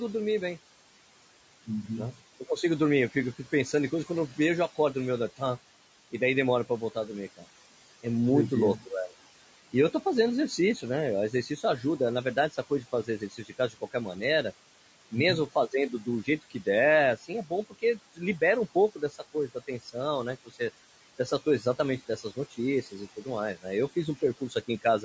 dormir bem. Uhum. Né? Não consigo dormir. Eu fico, eu fico pensando em coisas. Quando eu vejo, eu acordo no meio da noite. Tá? E daí demora para voltar a dormir, cara. É muito Entendi. louco, velho. E eu tô fazendo exercício, né? O exercício ajuda. Na verdade, essa coisa de fazer exercício de casa de qualquer maneira, mesmo uhum. fazendo do jeito que der, assim, é bom porque libera um pouco dessa coisa da tensão, né? Que você, dessa coisa exatamente dessas notícias e tudo mais, né? Eu fiz um percurso aqui em casa